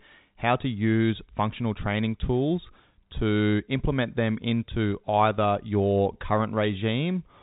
how to use functional training tools to implement them into either your current regime